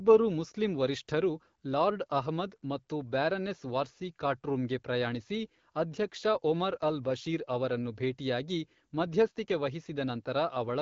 ಇಬ್ಬರು ಮುಸ್ಲಿಂ ವರಿಷ್ಠರು, ಲಾರ್ಡ್ ಅಹ್ಮದ್ ಮತ್ತು ಬ್ಯಾರನೆಸ್ ವಾರ್ಸಿ ಖಾರ್ಟೂಮ್ಗೆ ಪ್ರಯಾಣಿಸಿ ಅಧ್ಯಕ್ಷ ಒಮರ್ ಅಲ್ ಬಶೀರ್ ಅವರನ್ನು ಭೇಟಿಯಾಗಿ ಮಧ್ಯಸ್ಥಿಕೆ ವಹಿಸಿದ ನಂತರ ಅವಳ